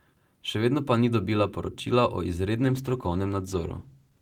Še vedno pa ni dobila poročila o izrednem strokovnem nadzoru.